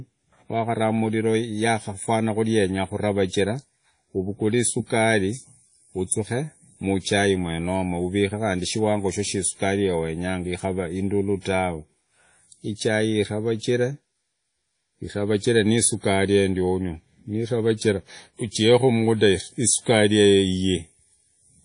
wakaraku muliro yakafana kuri yenya karapakachira uremu isukari uzake muchai mwenomo uvike mu isukari kiwango yuwenyayo ikavaa indulu tawe ichai iravachire niusukari yeyo ndiono, niraruchira ujieku muda isukari gego iyii